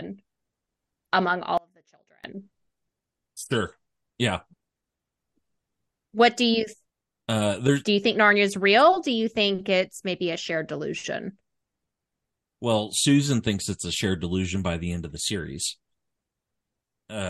among all children. Sure. Yeah. What do you uh there's do you think Narnia is real? Do you think it's maybe a shared delusion? Well, Susan thinks it's a shared delusion by the end of the series. Uh